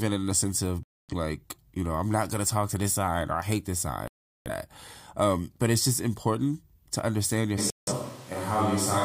in it in the sense of like, you know, I'm not gonna talk to this sign or I hate this sign, that. Um, but it's just important to understand yourself and how your sign